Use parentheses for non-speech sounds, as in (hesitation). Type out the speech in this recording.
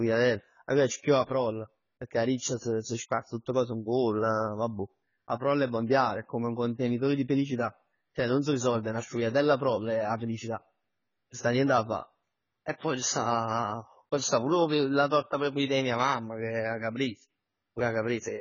sfugliatell. A me m' piac chiù 'a frolla, pecchè 'a riccia s' scass tutt cos nguoll. Vabbuò, 'a frolla è mondiale, è come un contenitore di felicità. Ceh nun so 'e sord, è 'na sfogliatella frolla 'a felicità. Nun c' sta niente 'a fa. 'E poj c' sta (hesitation) pò c' sta pur la torta preferita 'e mia mamma che è 'a caprese. Pur 'a caprese